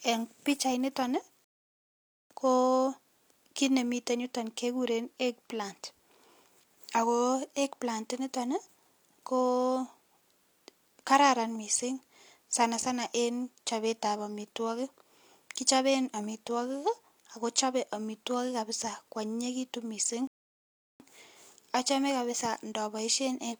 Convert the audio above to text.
En pichainiton ko kit nemiten yuton kekuren egg plants, ako egg plants initon ii ko kararan missing' sana sana en chopetab omitwogik, kichoben omitwogik ii akocheben omitwogik kwonyinyekitun kabisa kwonyinyekitun missing' ochome kabisa ndo boishen egg